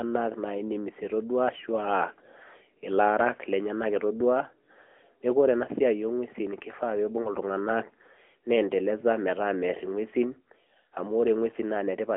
nemedol enaa enemies neekuu oree ena siai oo ngueshin kifaa peyiee ibung ilntunganak neendeleza metaa merr inguesin amuu inetipat